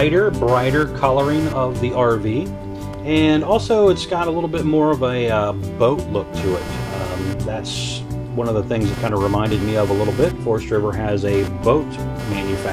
lighter, brighter coloring of the RV. And also it's got a little bit more of a uh, boat look to it. Um, that's one of the things that kind of reminded me of a little bit. Forest River has a boat manufacturing